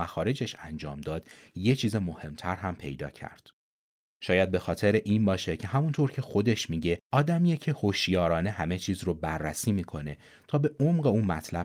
مخارجش انجام داد یه چیز مهمتر هم پیدا کرد. شاید به خاطر این باشه که همونطور که خودش میگه آدمیه که هوشیارانه همه چیز رو بررسی میکنه تا به عمق اون مطلب